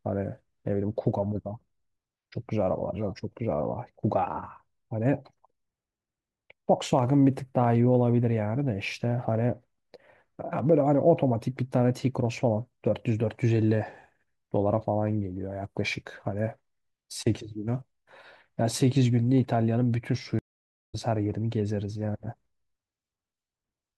hani ne bileyim Kuga Muga. Çok güzel arabalar canım çok güzel arabalar. Kuga. Hani Volkswagen bir tık daha iyi olabilir yani de işte hani ha, böyle hani otomatik bir tane T-Cross falan dört dört yüz dört yüz elli. dolara falan geliyor yaklaşık. Hani 8 günü. Yani 8 günde İtalya'nın bütün suyunu Her yerini gezeriz yani.